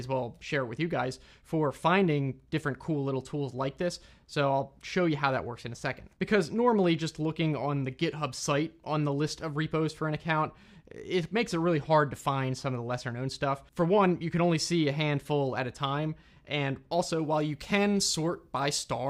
as well share it with you guys for finding different cool little tools like this. So I'll show you how that works in a second. Because normally just looking on the GitHub site on the list of repos for an account it makes it really hard to find some of the lesser known stuff. For one, you can only see a handful at a time, and also while you can sort by stars